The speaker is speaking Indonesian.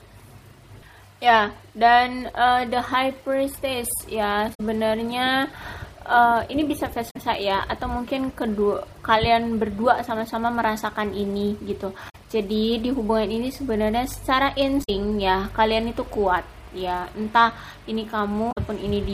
ya dan uh, the high priestess ya sebenarnya uh, ini bisa face versa ya atau mungkin kedua kalian berdua sama-sama merasakan ini gitu jadi di hubungan ini sebenarnya secara insting ya kalian itu kuat ya entah ini kamu ataupun ini